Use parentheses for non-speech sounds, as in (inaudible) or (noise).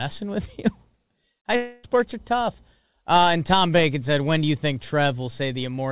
messing with you. (laughs) High sports are tough. Uh, and Tom Bacon said, When do you think Trev will say the immortal